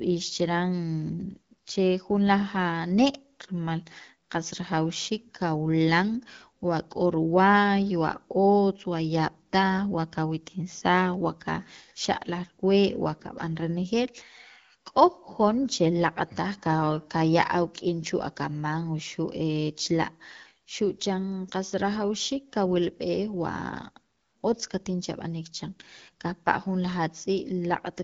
kib'ix chiran jun laj anee' mal qas rajawxiik kawilan wa k'o riwaay, wa otz, wa yaab' taj wa kawitinsaj, wa kaxa' laj riwe', wa kab'an renejeel k'o jujon che laaq' taj kaya' awuk'in chu' akaman wuxu' chila', xu' chan qas rajawxiik kawilb'ej wa otz kattijin che rib'aniik chiran kajpa' jun laj atz'ii' laaq't